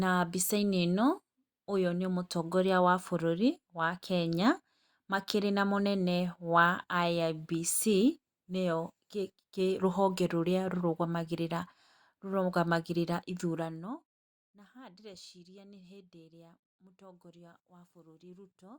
na mbica-inĩ ĩno ũyũ nĩ mũtongoria wa bũrũri wa Kenya, makĩrĩ na mũnene wa IEBC nĩo kĩ kĩ rũhonge rũrĩa rũrũgamagĩrĩra rũrũgamagĩrĩra ithurano, na haha ndĩreciria nĩ hĩndĩ ĩrĩa mũtongoria wa bũrũri ruto,